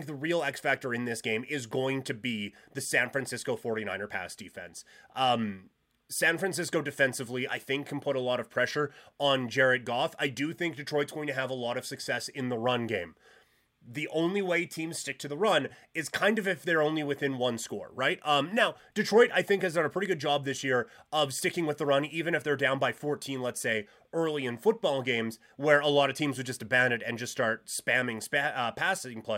the real X factor in this game is going to be the San Francisco 49er pass defense. Um, San Francisco defensively, I think, can put a lot of pressure on Jared Goff. I do think Detroit's going to have a lot of success in the run game the only way teams stick to the run is kind of if they're only within one score, right? Um, now, Detroit, I think, has done a pretty good job this year of sticking with the run, even if they're down by 14, let's say, early in football games, where a lot of teams would just abandon it and just start spamming spa- uh, passing